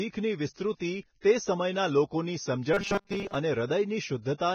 શીખની વિસ્તૃિત તે સમયના લોકોની સમજણ શક્તિ અને હૃદયની શુદ્ધતાની